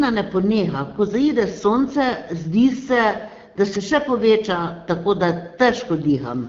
ne poneha, ko zaide sonce, zdi se, da se še poveča, tako da težko diham.